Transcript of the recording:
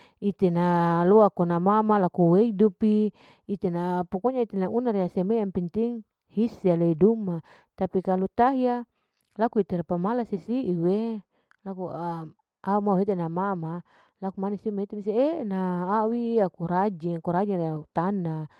itena loa aku mama laku weidu pi, itena pokonya itena una riya seme yang penting hise alai duma, tapi kalu tahiya laku ite pemalas sesiu'e laku am, amu hete nama ma, laku manis'e mehete e'ena. aui laku rajing riya utana,